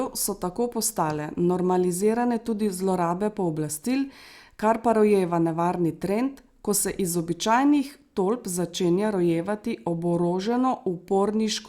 so tako postale normalizirane tudi zlorabe pooblastil, kar pa rojeva nevarni trend, ko se iz običajnih tolp začenja rojevati oboroženo uporniško